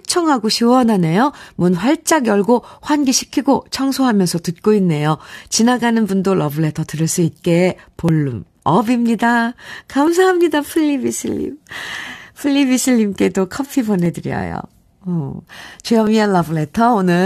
쾌청하고 시원하네요. 문 활짝 열고 환기시키고 청소하면서 듣고 있네요. 지나가는 분도 러브레터 들을 수 있게 볼륨 업입니다. 감사합니다, 플리비슬님. 플리비슬님께도 커피 보내드려요. 어. 주현미의 러브레터 오늘